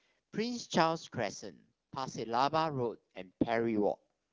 Prince Charles Crescent Pasir Laba Road and Parry Walk